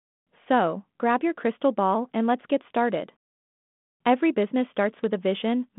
So, grab your crystal ball and let's get started. Every business starts with a vision,